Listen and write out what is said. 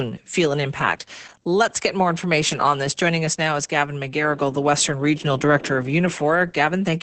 feel an impact. Let's get more information on this. Joining us now is Gavin McGarrigle, the Western Regional Director of Unifor. Gavin, thank